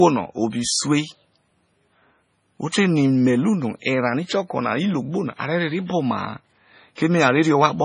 no o bi suei o te no imelu no erao no ikioko llogbo na a re rehoai bo oma na keme a re rrr ohwo akpo